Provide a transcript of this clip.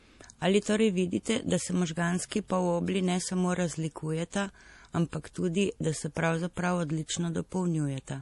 Ali torej vidite, da se možganski polobli ne samo razlikujeta, ampak tudi da se pravzaprav odlično dopolnjujeta?